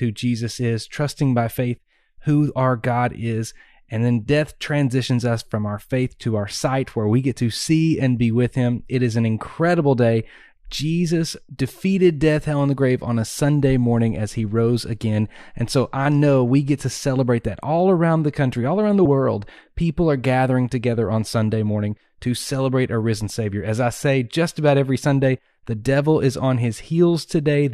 who Jesus is, trusting by faith who our God is. And then death transitions us from our faith to our sight, where we get to see and be with Him. It is an incredible day. Jesus defeated death, hell, and the grave on a Sunday morning as he rose again. And so I know we get to celebrate that all around the country, all around the world. People are gathering together on Sunday morning to celebrate a risen Savior. As I say just about every Sunday, the devil is on his heels today.